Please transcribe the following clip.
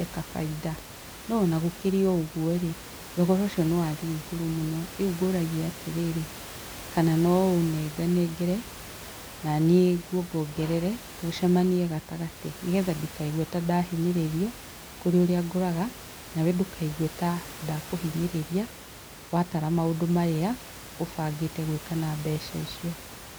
baita. No ona gũkĩrĩ o ũguo rĩ, thogora ũcio nĩ wa thiĩ igũrũ mũno. Rĩu ngũragia atĩrĩrĩ kana no ũnenganengere na niĩ ngwongongerere tũcemanie gatagatĩ nĩgetha ndikaigue ta ndahinyĩrĩrio, kũrĩ ũrĩa ngũraga na we ndũkaigue ta ndakũhinyĩrĩria watara maũndũ marĩa ũbangĩte gwĩka na mbeca icio.